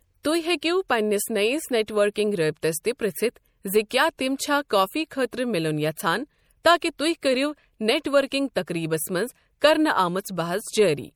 تُہۍ ہیکِو پننِس نٔیِس نیٹ ورکنگ رٲبطس تہِ پرژھتھ زِ کیا تِم چھا کافی خٲطرٕ مِلُن یژھان تاکہ تُہۍ کرِو نیٹ ورکنگ تقریٖبَس منٛز کرنہٕ آمٕژ بَحَژ جٲری۔